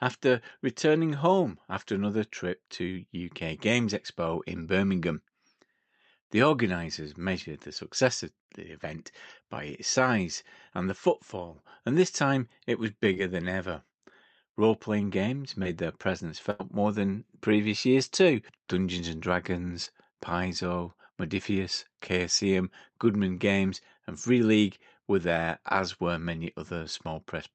after returning home after another trip to UK Games Expo in Birmingham. The organisers measured the success of the event by its size and the footfall, and this time it was bigger than ever. Role playing games made their presence felt more than previous years too. Dungeons and Dragons, Paizo, Modiphius, Chaosium, Goodman Games, and Free League were there, as were many other small press